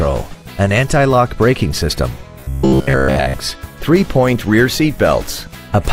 an anti-lock braking system, dual airbags, three-point rear seat belts, a